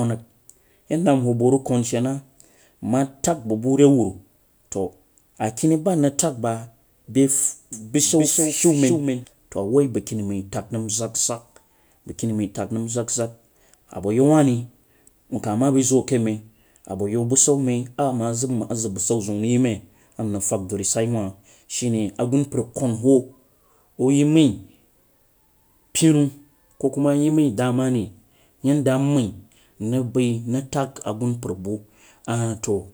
kan re yeh da nwuh bang wuh rig kan sha na nma tai bang mu deh wur, to a kene ba nrig tag bah to a wuh bang keni mai tag nam zag zag abo yeh wuh ri nkah ma bai zu kah men abo you bushu mai ama zam rig a zag bushu zeun rig teh mei nrig fag duri sanwuh shi ne ganmpar kan wuh ku rig yeh mai penu ko kuma yeh mai dama ri yen, dah nmai nrig bai nrig taga gunmpar bu oh to